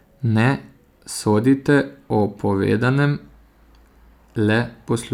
Ne sodite o povedanem, le